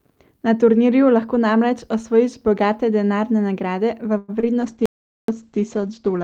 Na turnirju lahko namreč osvojiš bogate denarne nagrade v vrednosti kot tisoč